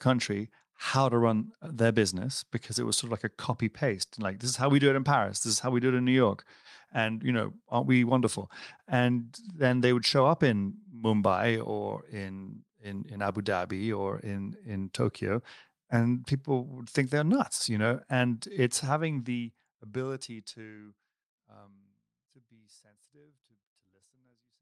country how to run their business because it was sort of like a copy paste. Like this is how we do it in Paris. This is how we do it in New York. And you know, aren't we wonderful? And then they would show up in Mumbai or in in in Abu Dhabi or in in Tokyo, and people would think they're nuts. You know, and it's having the ability to um, to be sensitive, to to listen, as you